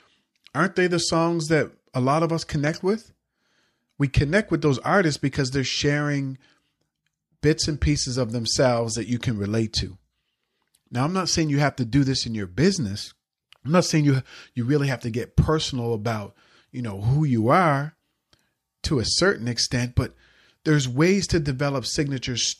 Aren't they the songs that a lot of us connect with? We connect with those artists because they're sharing bits and pieces of themselves that you can relate to. Now, I'm not saying you have to do this in your business. I'm not saying you you really have to get personal about, you know, who you are to a certain extent, but there's ways to develop signature